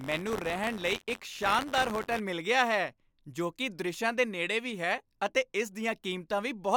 ਮੈਨੂੰ ਰਹਿਣ ਲਈ ਇੱਕ ਸ਼ਾਨਦਾਰ ਹੋਟਲ ਮਿਲ ਗਿਆ ਹੈ ਜੋ ਕਿ ਦ੍ਰਿਸ਼ਾਂ ਦੇ ਨੇੜੇ ਵੀ ਹੈ ਅਤੇ ਇਸ ਦੀਆਂ ਕੀਮਤਾਂ ਵੀ